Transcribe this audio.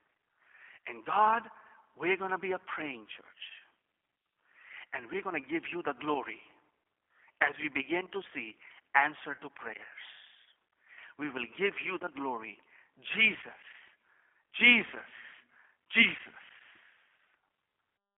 And God, we're going to be a praying church. And we're going to give you the glory as we begin to see answer to prayers. We will give you the glory. Jesus, Jesus, Jesus.